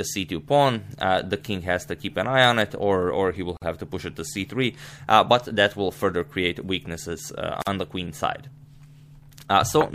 c2 pawn. Uh, the king has to keep an eye on it, or, or he will have to push it to c3, uh, but that will further create weaknesses uh, on the queen side. Uh, so